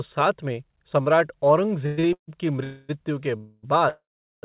सात में सम्राट औरंगज़ेब की मृत्यु के बाद